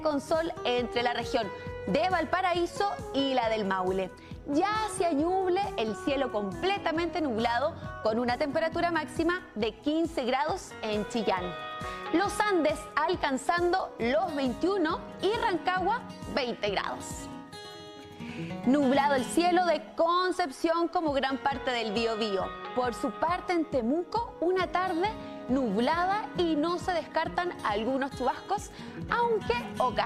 con sol entre la región de Valparaíso y la del Maule. Ya hacia Ñuble, el cielo completamente nublado con una temperatura máxima de 15 grados en Chillán. Los Andes alcanzando los 21 y Rancagua 20 grados. Nublado el cielo de Concepción como gran parte del Biobío. Por su parte en Temuco, una tarde nublada y no se descartan algunos chubascos, aunque